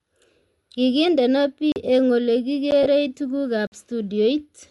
Kigindeno P eng olegigeerei tugukab studioit